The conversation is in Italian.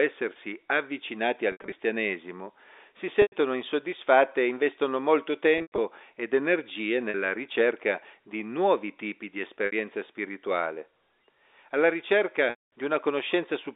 essersi avvicinati al cristianesimo, si sentono insoddisfatte e investono molto tempo ed energie nella ricerca di nuovi tipi di esperienza spirituale alla ricerca di una conoscenza